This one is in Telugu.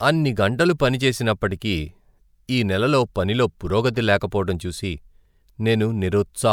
అన్ని గంటలు పనిచేసినప్పటికీ ఈ నెలలో పనిలో పురోగతి లేకపోవడం చూసి నేను నిరుత్సాహపడ్డాను.